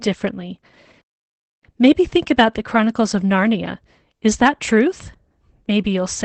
differently. Maybe think about the Chronicles of Narnia. Is that truth? Maybe you'll